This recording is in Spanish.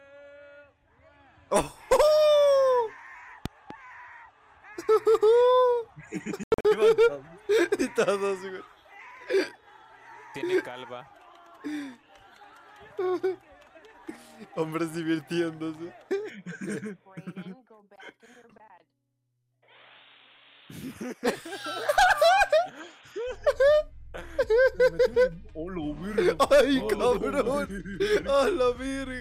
Oh. Tiene calva. Hombres divirtiéndose. ¡Hola, verga! ¡Ay, cabrón! ¡A la verga!